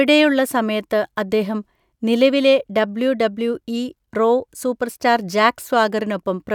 അവിടെയുള്ള സമയത്ത് അദ്ദേഹം നിലവിലെ ഡബ്ള്യുഡബ്ള്യുഇ റോ സൂപ്പർസ്റ്റാർ ജാക്ക് സ്വാഗറിനൊപ്പം